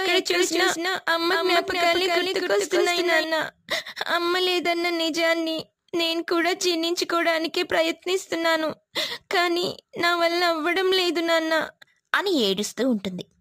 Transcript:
ఎక్కడ చూసినా అమ్మ జ్ఞాపకాలే గుర్తుకొస్తున్నాయి నాన్న అమ్మ లేదన్న నిజాన్ని నేను కూడా జీర్ణించుకోవడానికి ప్రయత్నిస్తున్నాను కానీ నా వల్ల అవ్వడం లేదు నాన్న అని ఏడుస్తూ ఉంటుంది